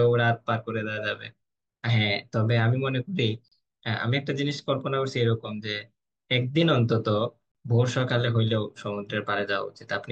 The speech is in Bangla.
রাত পার করে দেওয়া যাবে হ্যাঁ তবে আমি মনে করি আহ, আমি একটা জিনিস কল্পনা করছি এরকম যে একদিন অন্তত ভোর সকালে হইলেও সমুদ্রের পাড়ে যাওয়া উচিত আপনি